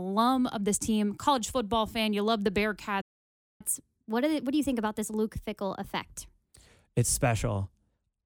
alum of this team, college football fan. You love the Bearcats. What do What do you think about this Luke Fickell effect? It's special.